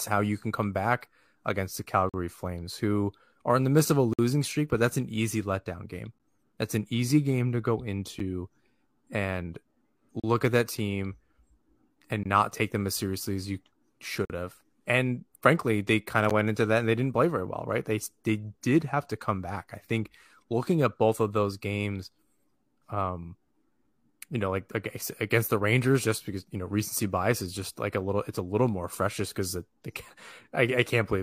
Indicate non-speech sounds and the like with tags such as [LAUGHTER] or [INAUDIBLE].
how you can come back against the Calgary Flames, who are in the midst of a losing streak, but that's an easy letdown game. That's an easy game to go into and look at that team and not take them as seriously as you should have. And frankly, they kind of went into that and they didn't play very well, right? They they did have to come back. I think looking at both of those games, um, you know, like against, against the Rangers, just because you know recency bias is just like a little, it's a little more fresh, just because the, the [LAUGHS] I, I, can't believe